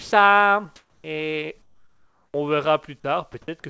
ça. Et on verra plus tard, peut-être que